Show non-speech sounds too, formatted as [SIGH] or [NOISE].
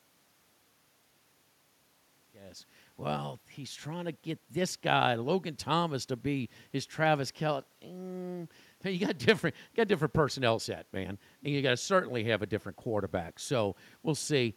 I'm also hearing some of these things through the broadcast. Well, he's trying to get this guy, Logan Thomas, to be his Travis Kelce. Mm, you got [LAUGHS] different, got different personnel set, man, and you got to certainly have a different quarterback. So we'll see